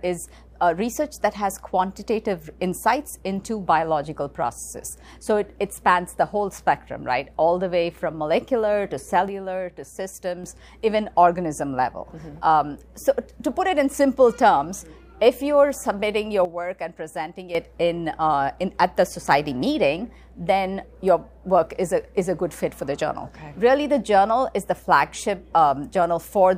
is uh, research that has quantitative insights into biological processes. So it, it, spans the whole spectrum, right? All the way from molecular to cellular to systems, even organism level. Mm -hmm. um, so to put it in simple terms, mm -hmm if you're submitting your work and presenting it in, uh, in at the society meeting, then your work is a, is a good fit for the journal. Okay. Really, the journal is the flagship um, journal for